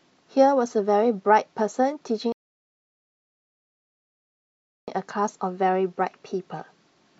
here was A very bright person teaching A class of very bright people